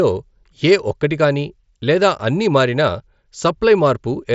ఏ ఒక్కటి కాని లేదా అన్నీ మారినా సప్లయ్ మార్పు